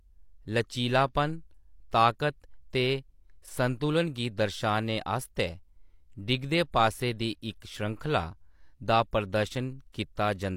लचीलापन, ताकत ते संतुलन गी दर्शाने आस्तै डिगदे पास दी इक श्रृंखला दा प्रदर्शन कीता